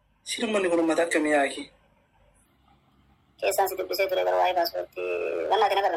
sinummanni furmaata akkamii haaki keessaan si dubbisee ture bara waa'ee paaspoortii wannaatiin agarra